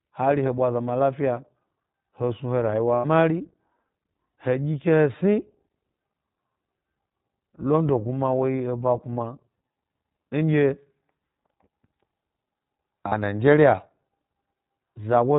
hari he bwa zama lafiya, he snu he rayiwa mari he dyi ka le sni. London kuma wo yi e ba kuma nɗye anigeriya zago-zago